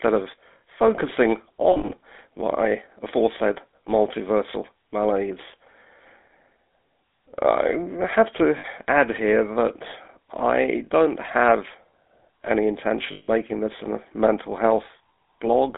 of focusing on my aforesaid multiversal malaise. I have to add here that I don't have any intention making this a mental health blog